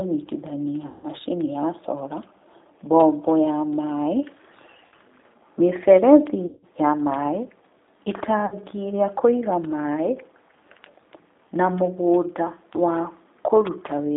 kũnyitithania macini ya cola, mbombo ya maĩ, mĩberethi ya maĩ, itangi rĩa kũiga maĩ na mũgũnda wa kũruta